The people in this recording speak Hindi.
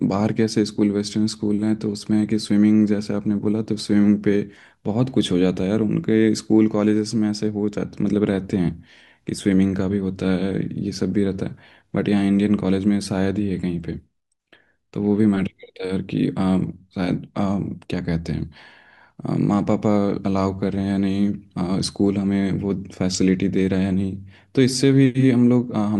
बाहर के ऐसे स्कूल वेस्टर्न स्कूल हैं तो उसमें है कि स्विमिंग जैसे आपने बोला तो स्विमिंग पे बहुत कुछ हो जाता है यार उनके स्कूल कॉलेजेस में ऐसे हो जाते मतलब रहते हैं कि स्विमिंग का भी होता है ये सब भी रहता है बट यहाँ इंडियन कॉलेज में शायद ही है कहीं पे तो वो भी मैटर करता है यार कि अम, शायद अम, क्या कहते हैं अम, माँ पापा अलाउ कर रहे हैं या नहीं अ, स्कूल हमें वो फैसिलिटी दे रहा है या नहीं तो इससे भी हम लोग अ, हमारा